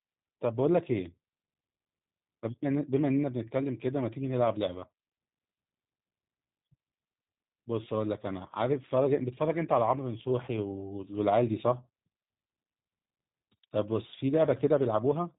طب بقول لك ايه بما إن- بما اننا بنتكلم كده ما تيجي نلعب لعبه بص اقول لك انا عارف فرج... بتفرج انت على عمرو نصوحي و- والعيال دي صح طب بص في لعبه كده بيلعبوها